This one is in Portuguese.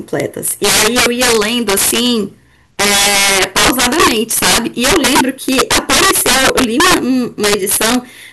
completas. E aí eu ia lendo assim, é, pausadamente, sabe? E eu lembro que apareceu, eu li uma, um- uma edição